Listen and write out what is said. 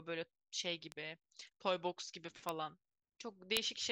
böyle şey gibi. Toy box gibi falan. Çok değişik şeyler